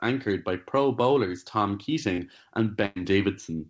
anchored by Pro Bowlers Tom Keating and Ben Davidson.